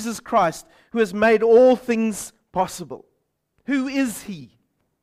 Jesus Christ, who has made all things possible. Who is he?